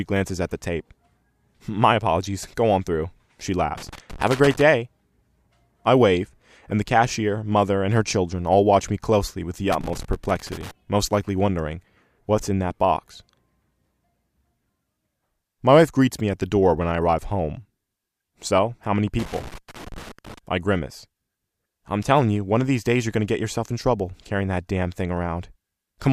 glances at the tape. My apologies, go on through, she laughs. Have a great day. I wave, and the cashier, mother, and her children all watch me closely with the utmost perplexity, most likely wondering, what's in that box? My wife greets me at the door when I arrive home. So, how many people? I grimace. I'm telling you, one of these days you're going to get yourself in trouble carrying that damn thing around. Come